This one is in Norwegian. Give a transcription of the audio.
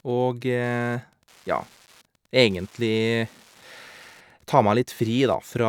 Og, ja, egentlig ta meg litt fri, da, fra